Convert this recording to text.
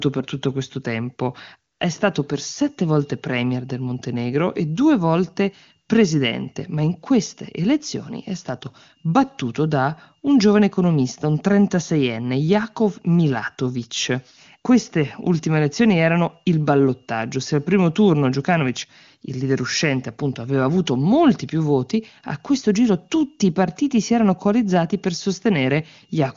per tutto questo tempo. È stato per sette volte premier del Montenegro e due volte presidente, ma in queste elezioni è stato battuto da un giovane economista, un 36enne, Jakov Milatovic. Queste ultime elezioni erano il ballottaggio. Se al primo turno Djukanovic, il leader uscente, appunto, aveva avuto molti più voti, a questo giro tutti i partiti si erano coalizzati per sostenere Jakov